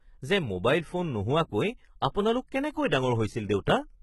যে mobile phone নোহোৱাকৈ আপোনালোক কেনেকৈ ডাঙৰ হৈছিল দেউতা?